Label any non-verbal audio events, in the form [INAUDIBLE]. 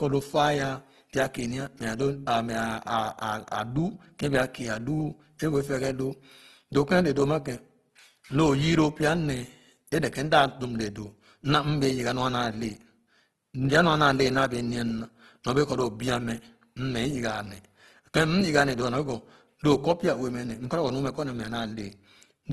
mɔ lo fa yah é ah kii ni [HESITATION] kii a lu bu efɛɛgalo doo kèn a le doo ama kèn lo o yii loo pya nee é nevei m da dum le doo m na mm bee yiiga nu a naale pya nɔr a naale naa bee nya mala myor bee kɔ o bia mɛ mɛ yiga a ne kèn yiga a he doo m bee kɔ kɔ pya ue mɛ ne m kɔ a ne kɔ nu o ma kɔ nee ma a naa le